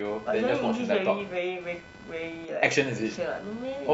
but Johnny-English very very very very like action what no meh